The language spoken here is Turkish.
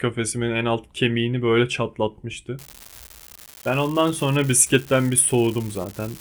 kafesimin en alt kemiğini böyle çatlatmıştı. Ben ondan sonra bisikletten bir soğudum zaten.